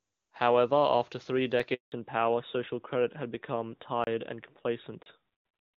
However, after three decades in power, Social Credit had become tired and complacent.